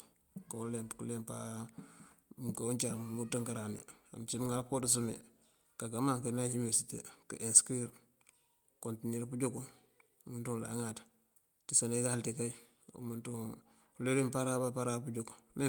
Mënká uleemp këleemp áa mënká uncáam unţënkaran ací mëŋal pëwatës umee këkaka maŋ këye neej iniverësite kë ensëkirir këkontinir pëjúk wumënţa wuŋ laŋaaţa. Ţí senegal ţí kay wumënţ wuŋ uler wí mëmparar wí bá mëmparar pëjúk me